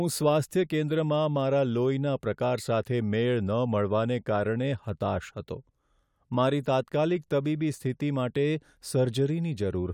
હું સ્વાસ્થ્ય કેન્દ્રમાં મારા લોહીના પ્રકાર સાથે મેળ ન મળવાને કારણે હતાશ હતો. મારી તાત્કાલિક તબીબી સ્થિતિ માટે સર્જરીની જરૂર